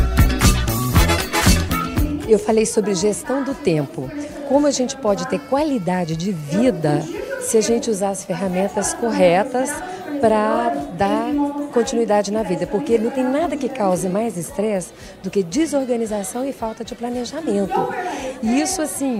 Eu falei sobre gestão do tempo. Como a gente pode ter qualidade de vida se a gente usar as ferramentas corretas para dar continuidade na vida, porque não tem nada que cause mais estresse do que desorganização e falta de planejamento. E isso, assim,